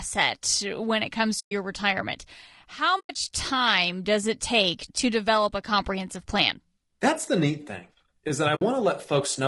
asset when it comes your retirement. How much time does it take to develop a comprehensive plan? That's the neat thing is that I want to let folks know